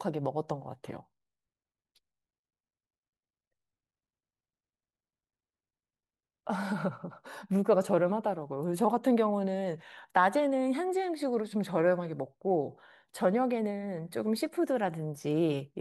먹었던 것 같아요. 물가가 저렴하더라고요. 그래서 저 같은 경우는 낮에는 현지 음식으로 좀 저렴하게 먹고 저녁에는 조금 시푸드라든지